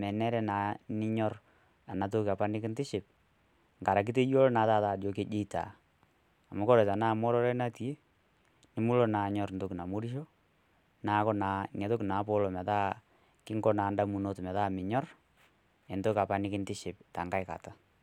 menare naa ninyor ena toki apa nikintiship nkarakii naa tayiolo naa taata ajo kejeitaa. Amu kore na tanakata amu ororei naati namukure naa inyor entoki namorisho naaku ina toki naa apa kinko na damunot meeta minyor entoki apa nikintiship tenkae kata.